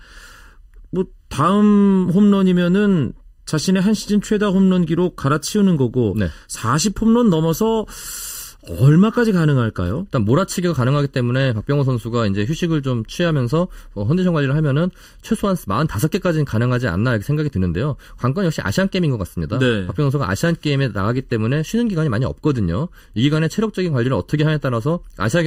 뭐 다음 홈런이면은 자신의 한 시즌 최다 홈런 기록 갈아치우는 거고 네. 40 홈런 넘어서 얼마까지 가능할까요? 일단 몰아치기가 가능하기 때문에 박병호 선수가 이제 휴식을 좀 취하면서 어, 컨디션 관리를 하면은 최소한 45개까지는 가능하지 않나 이렇게 생각이 드는데요. 관건 역시 아시안 게임인 것 같습니다. 네. 박병호 선수가 아시안 게임에 나가기 때문에 쉬는 기간이 많이 없거든요. 이 기간에 체력적인 관리를 어떻게 하냐에 따라서 아시안